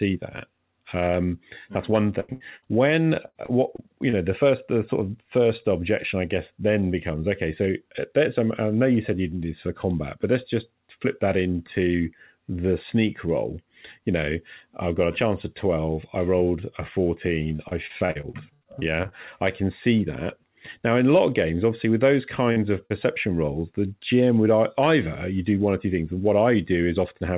see that. Um, hmm. that's one thing. When uh, what you know, the first the sort of first objection, I guess, then becomes okay. So that's uh, um, I know you said you didn't do this for combat, but let's just flip that into the sneak roll. You know, I've got a chance at twelve. I rolled a fourteen. I failed. Yeah, I can see that. Now, in a lot of games, obviously, with those kinds of perception rolls, the GM would either you do one or two things. What I do is often have